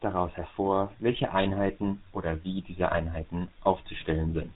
daraus hervor, welche Einheiten oder wie diese Einheiten aufzustellen sind.